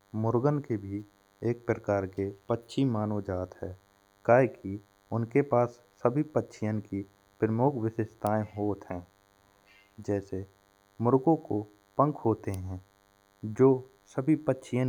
मुर्गन के भी एक प्रकार के पच्छी मानो जात है, कए की उनके पास सभी पच्छियान की प्रमुख विशेषता होत है। जैसे मुरगो को पंख होते है जो सभी पच्छियान